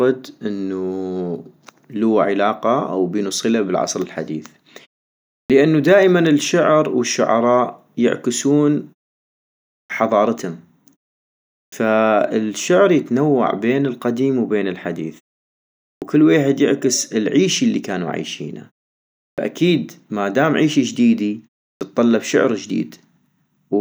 انو لوا علاقة او بينو صلة بالعصر الحديث لانو دائما الشعر والشعراء يعكسون حضارتم، فالشعر يتنوع بين القديم وبين الحديث وكل ويحد يعكس العيشي الي كانو عيشينا - فأكيد ما دام عيشي جديدي تطلب شعر جديد،